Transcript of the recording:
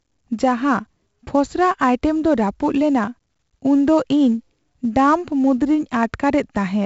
ᱡᱟᱦᱟᱸ ᱯᱷᱚᱥᱨᱟ ᱟᱭᱴᱮᱢ ᱫᱚ ᱨᱟᱹᱯᱩᱫ ᱞᱮᱱᱟ ᱩᱱᱫᱚ ᱤᱧ ᱰᱟᱢᱯ ᱢᱩᱫᱽᱨᱮᱧ ᱟᱴᱠᱟᱨᱮᱫ ᱛᱟᱦᱮᱫ